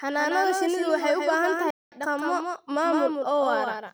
Xannaanada shinnidu waxay u baahan tahay dhaqammo maamul oo waara.